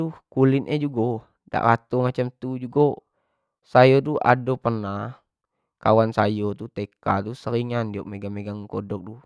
tu kulit nyo jugo dak rato macam tu jugo sayo tu ado pernah kawan sayo tu tk tu sering nian diok megang kodok tu,